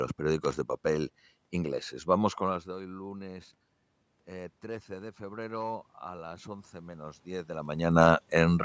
periódicos de papel ingleses. Vamos con las de hoy lunes 13 eh, de febrero a las 11 menos 10 de la mañana en